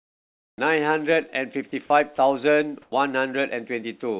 nine hundred and fifty five thousand one hundred and twenty two